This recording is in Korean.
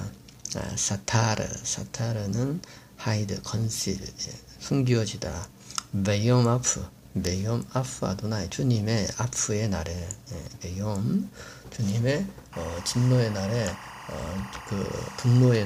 아, 사타르 사타르는 하이드 컨실 예, 숨기어지다 베이옴 아프 베이옴 아프 아도나이 주님의 아프의 날에 예, 베이옴 주님의 어, 진노의 날에 어, 그 분노의